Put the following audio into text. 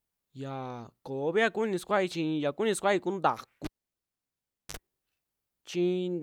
Yaa koovi ya kunii sakuaii chi ya kunii sakuai kuu ntakuu, chin